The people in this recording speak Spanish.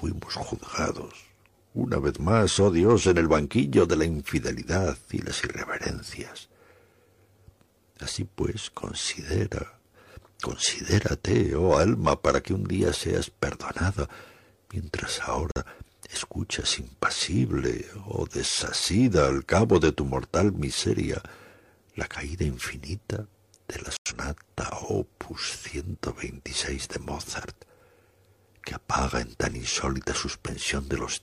fuimos juzgados. Una vez más, oh Dios, en el banquillo de la infidelidad y las irreverencias. Así pues, considera, considérate, oh alma, para que un día seas perdonada, mientras ahora escuchas impasible o desasida al cabo de tu mortal miseria la caída infinita de la sonata opus 126 de Mozart, que apaga en tan insólita suspensión de los